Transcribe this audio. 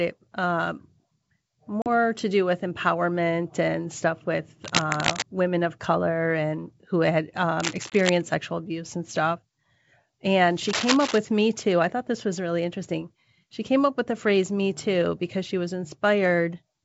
it um, more to do with empowerment and stuff with uh, women of color and who had um, experienced sexual abuse and stuff. And she came up with Me Too. I thought this was really interesting. She came up with the phrase Me Too because she was inspired